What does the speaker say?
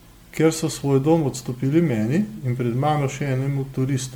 Ker so svoj dom odstopili meni in pred mano še enemu turistu.